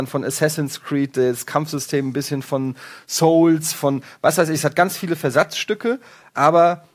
von Assassin's Creed, das Kampfsystem ein bisschen von Souls, von was weiß ich, es hat ganz viele Versatzstücke, aber